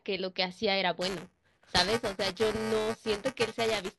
que lo que hacía era bueno, ¿sabes? O sea, yo no siento que él se haya visto